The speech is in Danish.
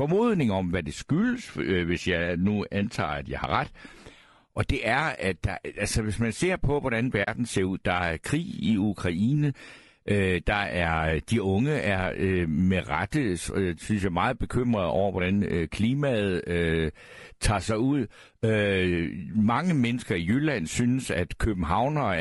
formodning om, hvad det skyldes, øh, hvis jeg nu antager, at jeg har ret og det er, at der, altså, hvis man ser på, hvordan verden ser ud, der er krig i Ukraine, Øh, der er de unge er øh, med rette øh, synes jeg meget bekymrede over hvordan øh, klimaet øh, tager sig ud. Øh, mange mennesker i Jylland synes at København er